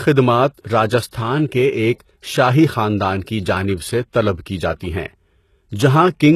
خدمات راجستھان کے ایک شاہی خاندان کی جانب سے طلب کی جاتی ہیں جہاں کنگ